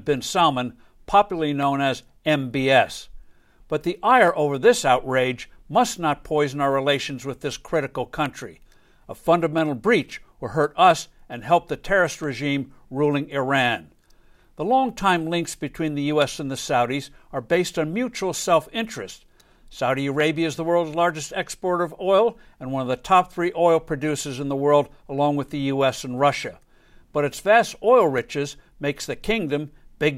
bin Salman, popularly known as MBS. But the ire over this outrage must not poison our relations with this critical country, a fundamental breach will hurt us and help the terrorist regime ruling Iran. The long-time links between the U.S. and the Saudis are based on mutual self interest. Saudi Arabia is the world's largest exporter of oil and one of the top three oil producers in the world, along with the U.S. and Russia. But its vast oil riches makes the kingdom, big